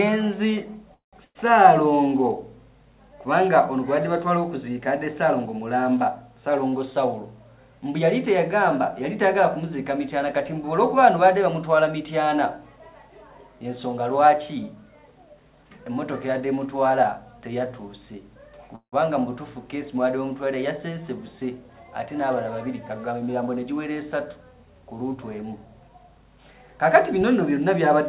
omugenzi saalongo kubanga ono gwe badde batwala okuziika adde saalongo mulamba saalongo sawulo mbu yali teyagamba yali tayagala kumuziika mityana kati mbu olwokuba bano badde bamutwala mityana ensonga lwaki emmotoka yadde mutwala teyatuuse kubanga mutufu kesi mwadi omutwale yasense buse ate n'abala babiri kagamba emirambo ne giwera esatu ku luutu emu kakati binono byonna byabaddewo